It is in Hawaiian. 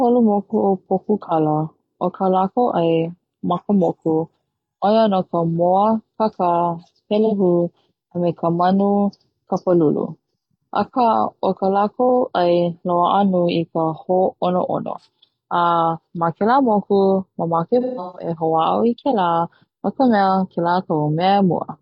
moku o pokukala o ka lakou ai ma ka moku 'o ia no ka moa, kaka, pelehu, me ka manu kapalulu aka o ka lakou ai loa'a nui i i ka ho'ono'ono a ma kela moku mamake wau e ho'a'o i kela no ka mea kela ko'u mea.